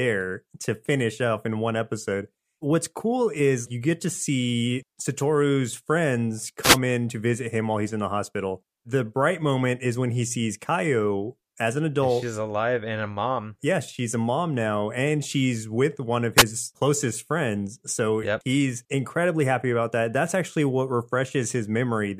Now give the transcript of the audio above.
there to finish off in one episode. What's cool is you get to see Satoru's friends come in to visit him while he's in the hospital. The bright moment is when he sees Kayo as an adult. She's alive and a mom. Yes, yeah, she's a mom now, and she's with one of his closest friends. So yep. he's incredibly happy about that. That's actually what refreshes his memory.